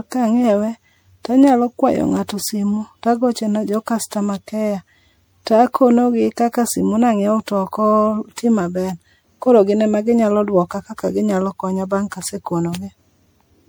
kaanyiewe, tanyalo kwayo ngáto simu, tagocho ne jo customer care, takonogi kaka simu nanyiewo to okoti maber. Koro gin ema ginyalo dwoka kaka ginyalo konya bang' kasekonogi